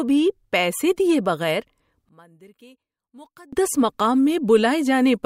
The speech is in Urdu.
بھی پیسے دیے بغیر مندر کے مقدس مقام میں بلائے جانے